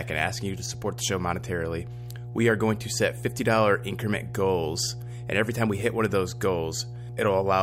and asking you to support the show monetarily, we are going to set $50 increment goals. And every time we hit one of those goals, it'll allow